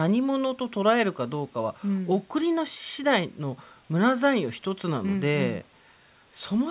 何者と捉えるかどうかは、うん、送りの次第の村産業一つなので、うんうん、そも